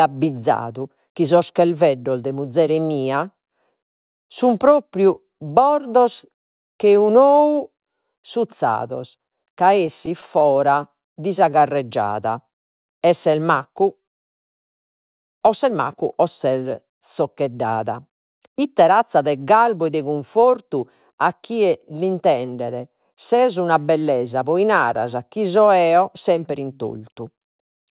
abbizzadu chi sos cherveddos de muzzere mia sun propriu che un'ou suzzados ca bessit fora dai sa carreggiada o ses maccu o ses maccu o ses zoccheddada. Ite razza de garbu e de cunfortu chi a l'intendere ses una bellesa, poi naras chi so eo sempre in tortu